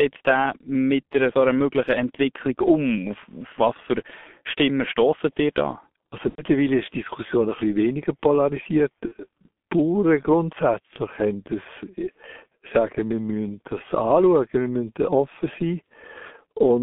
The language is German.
jetzt der mit einer so einer möglichen Entwicklung um? Auf, auf was für Stimmen stoßen ihr da? Also mittlerweile ist die Diskussion ein bisschen weniger polarisiert. Bauern grundsätzlich haben das sagen, wir müssen das anschauen, wir müssen offen sein. Und